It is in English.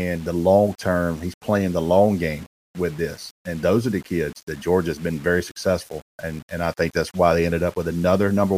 and the long term, he's playing the long game with this. And those are the kids that Georgia's been very successful, and and I think that's why they ended up with another number